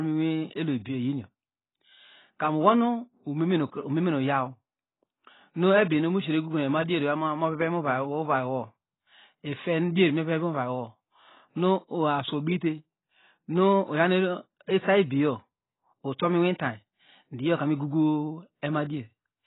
iwolmu eloibina iyingo karnu wonu umemen umenene uyaw nu ebinu mu shiregugun emadiar movevey muvaywo ifendier mivey muvaywo nuasu obite nu inyanu isaibigo utomintay di iyoka migugu emadiar